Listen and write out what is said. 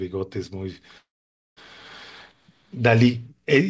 bigotes, muy Dalí. E-